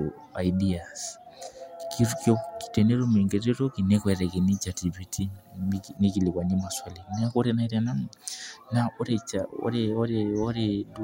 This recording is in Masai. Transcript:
ideas tenetum enkiti toki nekuetiki chatgpt, nikilikiani maswali ore naaji tenanu ore duo